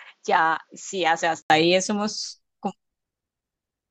Ya, sí, o sea, hasta ahí somos. como-